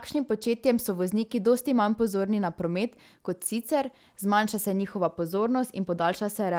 takšnim početjem so vozniki dosti manj pozorni na promet kot sicer, zmanjša se njihova pozornost in podaljša se